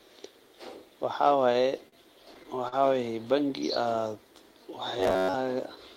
,waxaa waye banki aad wax yaabahaaga